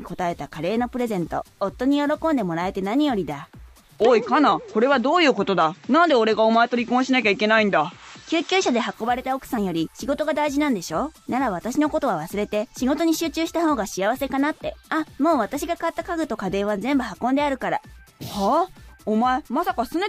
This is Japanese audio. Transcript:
応えたカレーのプレゼント。夫に喜んでもらえて何よりだ。おい、カナ、これはどういうことだなんで俺がお前と離婚しなきゃいけないんだ救急車で運ばれた奥さんより仕事が大事なんでしょなら私のことは忘れて仕事に集中した方が幸せかなって。あ、もう私が買った家具と家電は全部運んであるから。はあお前、まさか拗ね